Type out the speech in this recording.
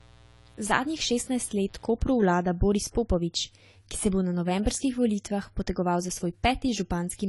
Zadnjih šestnajst let Kopru vlada Boris Popovič, ki se bo na novembrskih volitvah potegoval za svoj peti županski